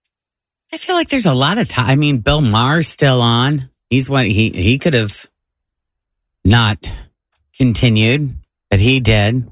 I feel like there's a lot of time. I mean, Bill Maher's still on. He's what He he could have not continued, but he did